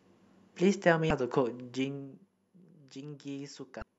please tell me how to cook Jingisukan